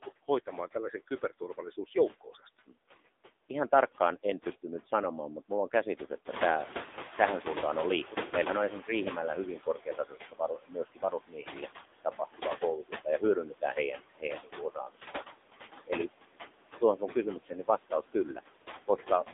hoitamaan tällaisen kyberturvallisuusjoukko Hmm. Ihan tarkkaan en pysty nyt sanomaan, mutta mulla on käsitys, että tämä tähän suuntaan on liikuttu. Meillähän on esimerkiksi Riihimällä hyvin korkeatasoisesta varu, myöskin varusmiehille tapahtuvaa koulutusta ja hyödynnetään heidän, heidän niin kuin osaamistaan. Eli tuohon sun niin vastaus kyllä, koska